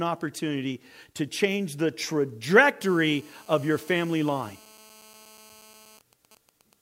opportunity to change the trajectory of your family line.